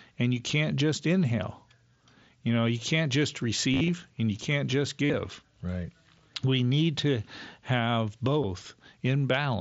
and you can't just inhale. You know, you can't just receive and you can't just give. Right. We need to have both in balance